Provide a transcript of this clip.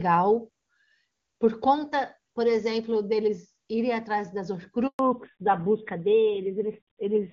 legal. por conta, por exemplo, deles irem atrás das Horcrux, da busca deles, eles, eles